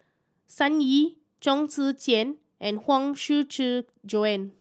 Sun Yee Chong Tze Chien and Huang Shiqi Joan